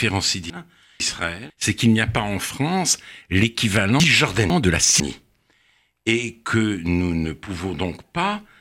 différencie d'Israël, c'est qu'il n'y a pas en France l'équivalent de la Cisjordanie. Et que nous ne pouvons donc pas